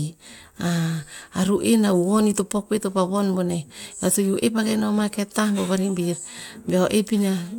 a ru'en ah won ito pok pet o pah von boneh. Eo to iuh oep akah ina mah ken tah vari bir- beo oep iniah